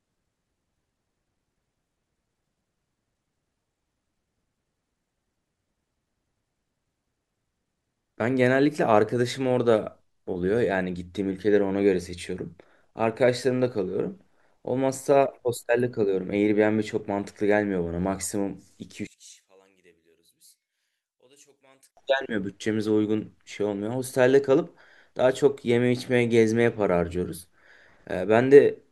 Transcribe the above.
Ben genellikle arkadaşım orada oluyor. Yani gittiğim ülkeleri ona göre seçiyorum. Arkadaşlarımda kalıyorum. Olmazsa hostelde kalıyorum. Airbnb çok mantıklı gelmiyor bana. Maksimum iki üç kişi falan gidebiliyoruz biz. O da çok mantıklı gelmiyor. Bütçemize uygun şey olmuyor. Hostelde kalıp daha çok yeme içmeye, gezmeye para harcıyoruz. Ee, Ben de